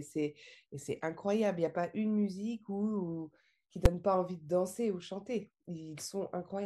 c'est et c'est incroyable. Il n'y a pas une musique où, où- qui donne pas envie de danser ou chanter. Ils sont incroyables.